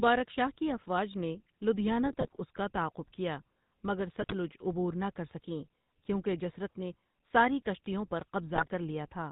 مبارک شاہ کی افواج نے لدھیانہ تک اس کا تعاقب کیا مگر ستلج عبور نہ کر سکیں کیونکہ جسرت نے ساری کشتیوں پر قبضہ کر لیا تھا۔